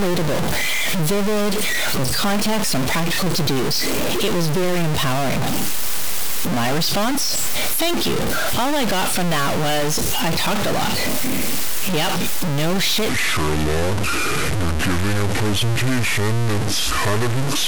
relatable, vivid, with context and practical to dos. It was very empowering. My response? Thank you. All I got from that was I talked a lot. Yep, no shit, Sherlock. You're giving a presentation. It's kind of